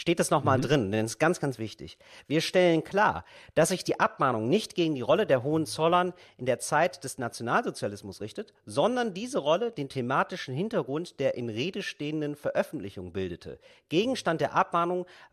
Steht das nochmal mhm. drin, denn es ist ganz, ganz wichtig. Wir stellen klar, dass sich die Abmahnung nicht gegen die Rolle der Hohenzollern in der Zeit des Nationalsozialismus richtet, sondern diese Rolle den thematischen Hintergrund der in Rede stehenden Veröffentlichung bildete. Gegenstand der Abmahnung